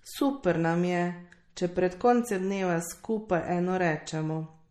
Super nam je, če pred koncem dneva skupaj eno rečemo.